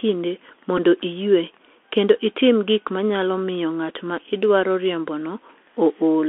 kinde mondo iyue kendo itim gik ma nyalo miyo ng'at ma idwaro riembono ool.